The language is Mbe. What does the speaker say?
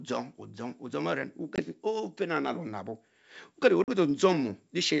Odzong, odjong beren ofina nat le Onabo kele orieke dzong dzong mom